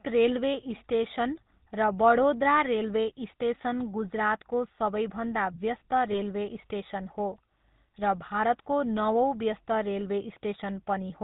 railway station र Vadodara railway station गुजरातको सबैभन्दा व्यस्त रेलवे स्टेसन हो र भारतको नवौँ व्यस्त रेलवे स्टेसन पनि